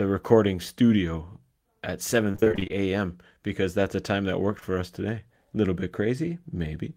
the recording studio at 7.30 a.m. because that's a time that worked for us today. A little bit crazy? Maybe.